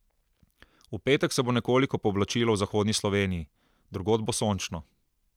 V petek se bo nekoliko pooblačilo v zahodni Sloveniji, drugod bo sončno.